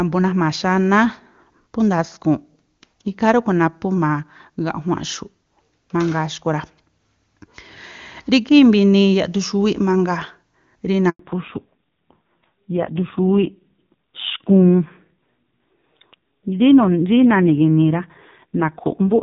Ra̱mbu̱ najma̱a̱ xanáá phú ndaskuu̱nꞌ, ikhaa rúꞌkhui̱ naphú jma̱a gaꞌjuanꞌxu̱ꞌ mangaa xkui̱ rá. rígá i̱mba̱ inii yaꞌdu xúwíꞌ mangaa, rí naphúxu̱ꞌ, yaꞌdu xúwíꞌ xkuun, rí na̱ni̱ ginii rá. Na̱khu̱ꞌmbúꞌ